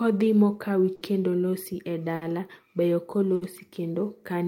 kodhi mokawi kendo losi e dala beyo kolosi kendo kani